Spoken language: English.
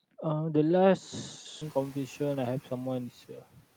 uh the last conversation I have with someone is uh